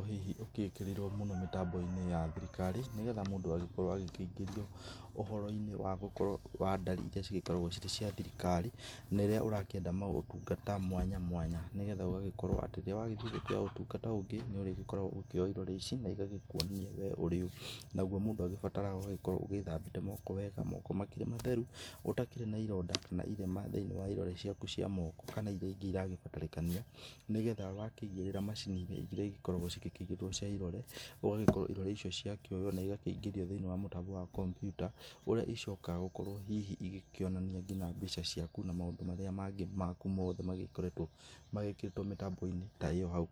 hihi gĩkĩrĩirwo mũno mĩtambo-inĩ ya thirikari. Nĩgetha mũndũ agĩkorwo agĩkĩingĩrio ũhoro-inĩ wa ndari iria igĩkoragwo cirĩ cia thirikari na rĩrĩa ũrakĩenda maũtungata mwanya mwanya. Nĩgetha ũgagĩkorwo atĩ rĩrĩa wagĩthiĩ gwetha ũtungata ũngĩ nĩ ũrĩkoragwo ũkĩoywo irore ici, na igagĩkuonia we ũrĩũ. Naguo mũndũ agĩbataraga gũkorwo agĩthambĩte moko wega makĩrĩ matheru, ũtarĩ na ironda kana irema thiinĩ wa irore ciaku cia moko kana iria ingĩ iragĩbatarĩkania nĩgetha wakĩigĩrĩra macini-inĩ iria igĩkoragwo cia kũigĩrĩra cia irore, gũgagĩkorwo irore icio ciakĩoywo na ciaingĩrio thĩinĩ wa mũtambo wa kompyuta, ũrĩa ikoragwo hihi ikĩonania nginya mbica ciaku, na maũndũ marĩa mangĩ maku magĩkoretwo mekĩrĩtwo mĩtambo-inĩ ta ĩyo hau